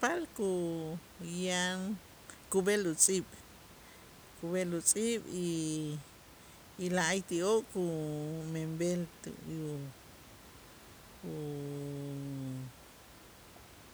paal kuyaan kub'el utz'iib', kub'el utz'iib' y la'ayti'oo' kumenb'el tu yu